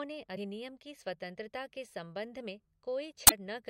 अधिनियम की स्वतंत्रता के संबंध में कोई न